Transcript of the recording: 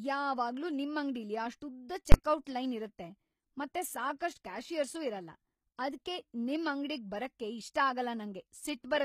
ಯಾವಾಗ್ಲೂ ನಿಮ್ ಅಂಗ್ಡಿಲಿ ಅಷ್ಟುದ್ದ ಚೆಕ್‌ಔಟ್ ಲೈನ್ ಇರತ್ತೆ ಮತ್ತೆ ಸಾಕಷ್ಟ್ ಕ್ಯಾಷಿಯರ್ಸೂ ಇರಲ್ಲ, ಅದ್ಕೇ ನಿಮ್‌ ಅಂಗ್ಡಿಗ್‌ ಬರಕ್ಕೇ ಇಷ್ಟ ಆಗಲ್ಲ ನಂಗೆ, ಸಿಟ್ಟ್‌